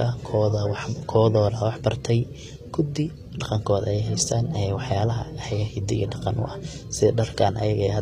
kodha, wax barti kuti daqankodha ay haystan e wax yala hidi ii daqan u eh sidhi darkan ay